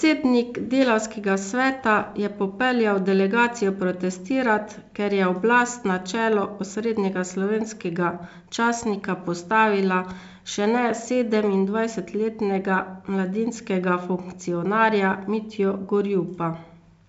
predsednik delavskega sveta je popeljal delegacijo protestirat, ker je oblast na čelo osrednjega slovenskega časnika postavila še ne sedemindvajsetletnega mladinskega funkcionarja Mitjo Gorjupa.